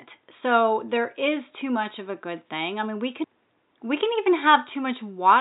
it. So, there is too much of a good thing. I mean, we can we can even have too much water.